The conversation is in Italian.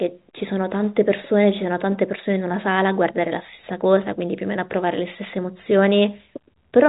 che ci sono tante persone, ci sono tante persone in una sala a guardare la stessa cosa, quindi più o meno a provare le stesse emozioni, però